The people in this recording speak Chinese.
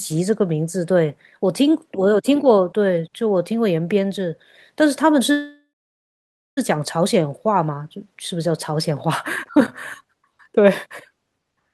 吉这个名字。对，我听我有听过，对，就我听过延边这，但是他们是讲朝鲜话吗？就是不是叫朝鲜话？对，